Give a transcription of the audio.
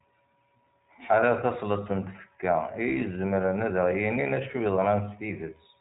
ḥala tasleḍt n tfekka i izemren ad aɣ-yinin acu yeḍran s tidet